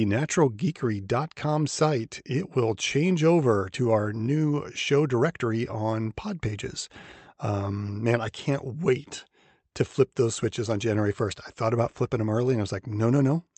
naturalgeekery.com site, it will change over to our new show directory on pod pages. Um, man, I can't wait to flip those switches on January 1st. I thought about flipping them early and I was like, no, no, no,